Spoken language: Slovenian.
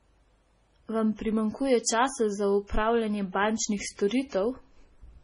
Vam primanjkuje časa za opravljanje bančnih storitev?